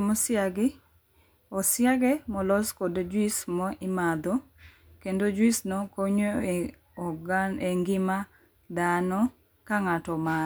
mosiagi osiage molos kode juice ma imadho. Kendo juiceno konyo e oga engima dhano ka ng'ato